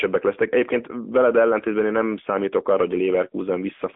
lesznek. Egyébként veled ellentétben én nem számítok arra, hogy a Leverkusen vissza fog